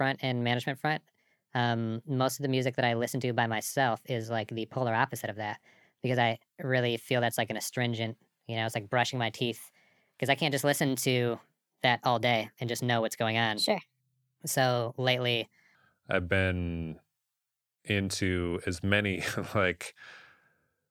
front and management front, um, most of the music that I listen to by myself is like the polar opposite of that, because I really feel that's like an astringent you know, it's like brushing my teeth because I can't just listen to that all day and just know what's going on. Sure. So lately, I've been into as many, like,